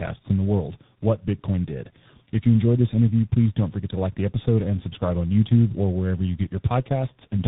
podcasts in the world, What Bitcoin Did. If you enjoyed this interview, please don't forget to like the episode and subscribe on YouTube or wherever you get your podcasts. And